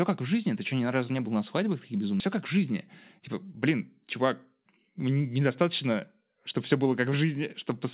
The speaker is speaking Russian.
все как в жизни. Ты что, ни разу не был на свадьбах таких безумных? все как в жизни. Типа, блин, чувак, недостаточно, чтобы все было как в жизни, чтобы